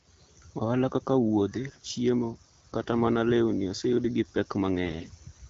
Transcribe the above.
Ohala kaka wuothe, chiemo, kata mana lewni oseyudo gi pek mang’eny.